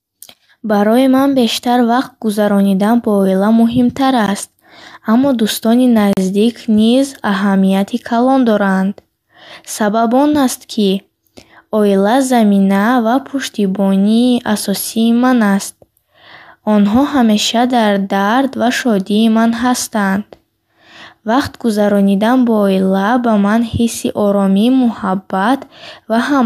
Барои ман бештар вақт гузаронидан бо оила муҳимтар аст, аммо дӯстони наздик низ аҳамияти калон доранд. Сабаб он аст, ки оила замина ва пуштибонии асосии ман аст. Онҳо ҳамеша дар дард ва шодии ман ҳастанд. Вақт гузаронидан бо оила ба ман ҳисси оромӣ, муҳаббат ва